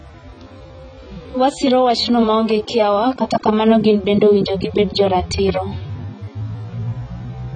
Wasiro wachno maonge kiawa kata kamano gin bende owinjo gibed joratiro.